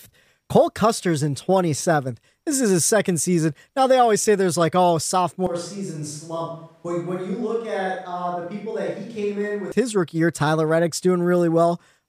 Cole Custer's in 27th. This is his second season. Now they always say there's like oh sophomore season slump, but when you look at uh, the people that he came in with his rookie year, Tyler Reddick's doing really well.